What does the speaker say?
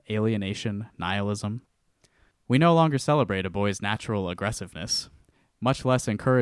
alienation, nihilism. We no longer celebrate a boy's natural aggressiveness, much less encourage